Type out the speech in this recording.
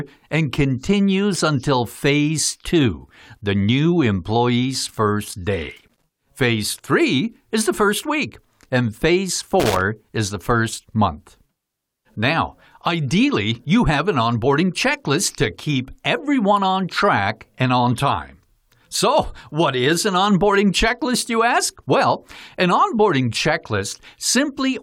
and continues until phase two, the new employee's first day. Phase three is the first week, and phase four is the first month. Now, ideally, you have an onboarding checklist to keep everyone on track and on time. So, what is an onboarding checklist, you ask? Well, an onboarding checklist simply